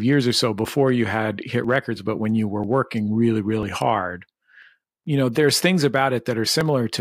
years or so before you had hit records, but when you were working really, really hard, you know, there's things about it that are similar